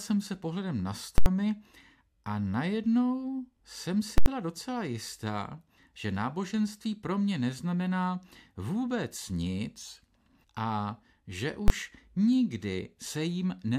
jsem se pohledem na stromy a najednou jsem si byla docela jistá, že náboženství pro mě neznamená vůbec nic a že už nikdy se jim